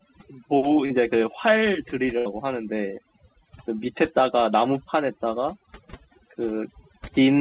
보우, 이제 그 활 드릴이라고 하는데, 그 밑에다가 나무판에다가 그 긴